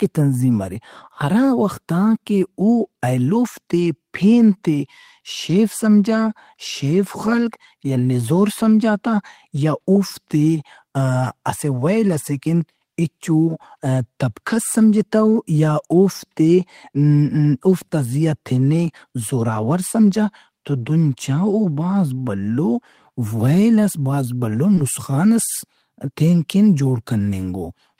کہ تنظیم مرے ہرا وخت آ کہ اوایلوفتے پینت ئے شیف سمجھا، شیف خلک یا نزور سمجھا تا یا اوفتے اسہ ویل ئسے کن ہچو طبقہس سمجھتو یا اوفتے اوفتا زیا تینے زوراور سمجھا تو دہن چا او بھاز بھلو ویل ئس بھاز بھلو نسخان ئس تین کن جوڑ کننگ او۔